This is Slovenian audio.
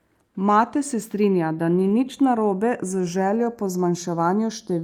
Mate se strinja, da ni nič narobe z željo po zmanjševanju